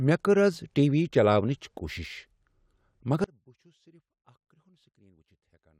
مےٚ کٔر آز ٹی وی چلاونٕچ کوشش مگر